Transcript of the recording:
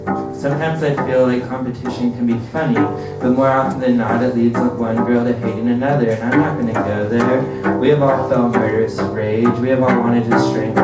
Sometimes I feel like competition can be funny, but more often than not it leads one girl to hating another, and I'm not gonna go there. We have all felt murderous rage, we have all wanted to strangle